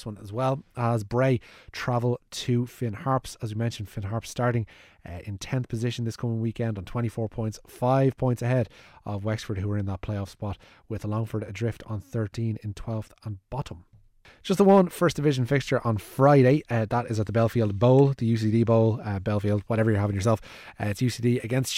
one as well as Bray travel to Finn Harps. As we mentioned, Finn Harps starting uh, in 10th position this coming weekend on 24 points, five points ahead of Wexford, who are in that playoff spot with Longford adrift on 13 in 12th and bottom. Just the one First Division fixture on Friday. Uh, that is at the Belfield Bowl, the UCD Bowl, uh, Belfield, whatever you're having yourself. Uh, it's UCD against